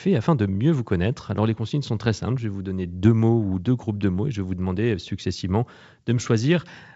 afin de mieux vous connaître. Alors, les consignes sont très simples. Je vais vous donner deux mots ou deux groupes de mots et je vais vous demander euh, successivement de me choisir